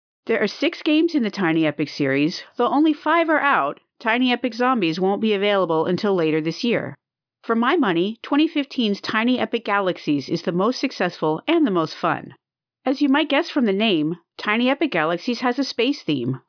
There are six games in the Tiny Epic series, though only five are out. Tiny Epic Zombies won't be available until later this year. For my money, 2015's Tiny Epic Galaxies is the most successful and the most fun. As you might guess from the name, Tiny Epic Galaxies has a space theme,